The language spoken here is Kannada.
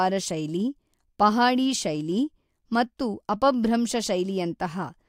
ಶೈಲಿ, ಪಹಾಡಿ ಶೈಲಿ ಮತ್ತು ಅಪಭ್ರಂಶ ಶೈಲಿಯಂತಹ